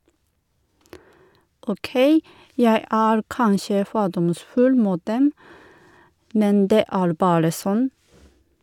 Åkei, jeg er kanskje fordomsfull mot dem, men det er bare sånn.